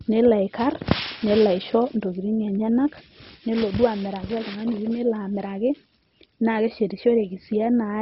lelo aikar, nelo aisho intokitin enyenak , nelo duo amiraki oltungani oyieu nelo amiraki naa keshetishoreki sii ena